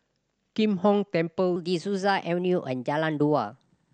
Kim Hong Temple De Souza Avenue and Jalan Dua